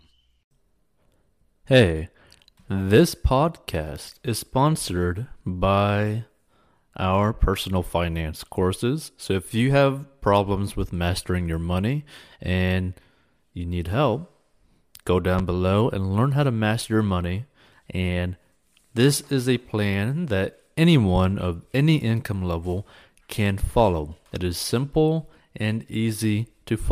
Hey, this podcast is sponsored by our personal finance courses. So if you have problems with mastering your money and you need help, go down below and learn how to master your money and this is a plan that anyone of any income level can follow. It is simple and easy to